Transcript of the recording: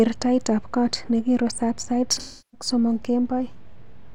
Ker taitab kot nekirusot sait sosom kemboi.